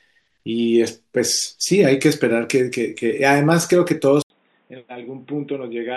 Y es- pues sí, hay que esperar que, que- que- Además, creo que todos en algún punto nos llega